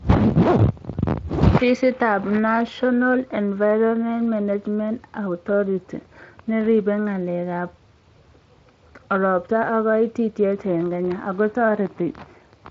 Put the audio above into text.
Ofisitab National Environment Management Authority neribe ngalekab ropta ak kaititiet en Kenya. Ago toreti